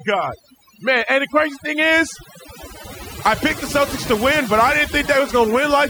God. Man, and the crazy thing is, I picked the Celtics to win, but I didn't think they was gonna win like